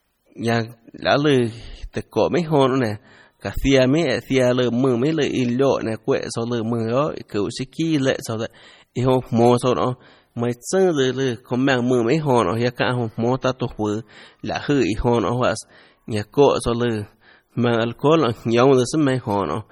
Ñanã laê lùã tùhå çóhå minhà jonã nonê nénå çáhå ziaã minhà eã ziaã lùã mùnã minhà lùã iâ lioè nenã çuéhã tsouã lùã mùnã guiohà çuhå siâ çià léhã tsouã dehâ iã jonã jmonå tsouã nonê mainã tsønà tsøã lùã çounã maùnã mùnã minhà jonã nonê guiaâ çáhã jonã jmónâ taâ toã juøå láhå jøè iã jonã nonê juáhã ñanã çóhã tsouã lùã jmaønâ alcohol nonê jiónâ tsøã sùà meinhâ jonå nonê